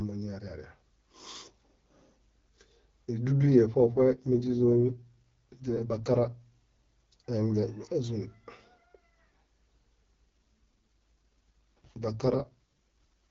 ñiriãriã. Edudunie ṗoeṗoe móźizoemi, ebakara eɦaŋinzezuni. Bakara